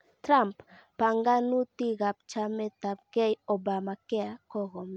Trump:Panganutikab chametabgei, Obamacare "kokome".